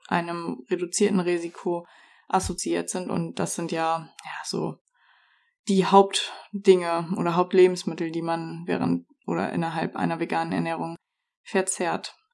einem reduzierten Risiko assoziiert sind. Und das sind ja, ja so die Hauptdinge oder Hauptlebensmittel, die man während oder innerhalb einer veganen Ernährung verzehrt.